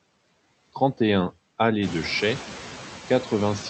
trente et un allée de Chaix, quatre-vingt-six